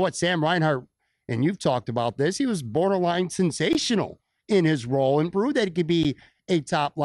what? Sam Reinhart, and you've talked about this, he was borderline sensational in his role and proved that he could be a top